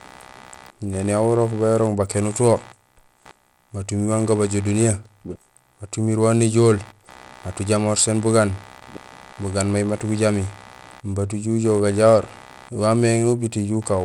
Néni aw urok bérooŋ bakénut wo, mat umi wan gabajo duniyee, mat umi wan néjool, mat ujamoor sén bugaan, bagaan may mat gujami, bat uju ojoow gajahoor, waméŋé ubiit éju ukanwo.